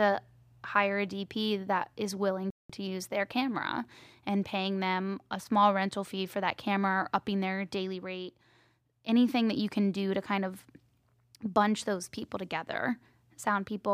to hire a DP that is willing to use their camera and paying them a small rental fee for that camera, upping their daily rate. Anything that you can do to kind of bunch those people together. Sound people